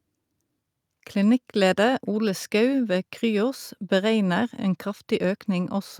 Klinikkleder Ole Schou ved Cryos beregner en kraftig økning også